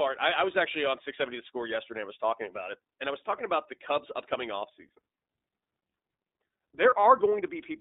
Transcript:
part, I, I was actually on 670 The Score yesterday. I was talking about it, and I was talking about the Cubs' upcoming offseason. There are going to be people